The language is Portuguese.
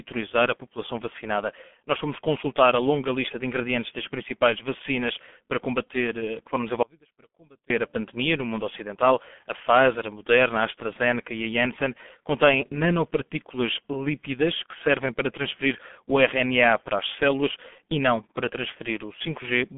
monitorizar a população vacinada. Nós fomos consultar a longa lista de ingredientes das principais vacinas para combater, eh, que foram desenvolvidas a pandemia no mundo ocidental. A Pfizer, a Moderna, a AstraZeneca e a Janssen contêm nanopartículas lípidas que servem para transferir o RNA para as células e não para transferir o 5G